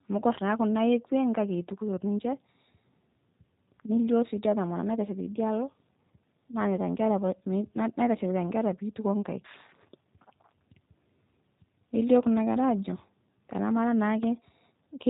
amu kore naa kuna ekwee nkaik eitukuto ninshe neilio sii idia tomononi naitashe teidia aloo naanyuta nkera naiteshekita nkera meituko nkaik. Neilio kuna kera ajo tanamara naake